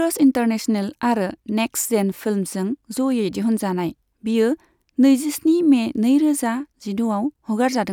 इर'स international आरो next gen फिल्मसजों ज'यै दिहुनजानाय, बियो नैजिस्नि मे नैरोजा जिद'आव हगारजादोंमोन।